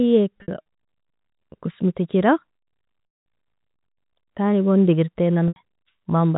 ayeka kosmitjira tanigon dagirtinami